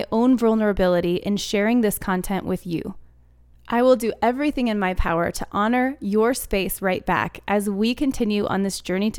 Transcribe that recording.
own vulnerability in sharing this content with you. I will do everything in my power to honor your space right back as we continue on this journey